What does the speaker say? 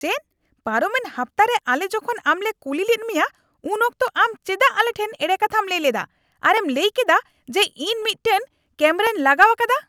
ᱪᱮᱫ ? ᱯᱟᱨᱚᱢᱮᱱ ᱦᱟᱯᱛᱟ ᱨᱮ ᱟᱞᱮ ᱡᱚᱠᱷᱚᱱ ᱟᱢᱞᱮ ᱠᱩᱞᱤ ᱞᱮᱫ ᱢᱮᱭᱟ ᱩᱱ ᱚᱠᱛᱚ ᱟᱢ ᱪᱮᱫᱟᱜ ᱟᱞᱮᱴᱷᱮᱱ ᱮᱲᱮ ᱠᱟᱛᱷᱟᱢ ᱞᱟᱹᱭ ᱞᱮᱫᱟ ᱟᱨᱮᱢ ᱞᱟᱹᱭ ᱠᱮᱫᱟ ᱡᱮ ᱤᱧ ᱢᱤᱫᱴᱟᱝ ᱠᱮᱢᱨᱟᱹᱧ ᱞᱟᱜᱟᱣ ᱟᱠᱟᱫᱟ ? (ᱯᱩᱞᱤᱥ)